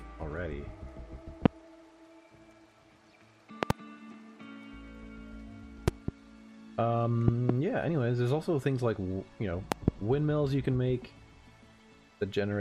already. Um, yeah, anyways, there's also things like, you know, windmills you can make that generate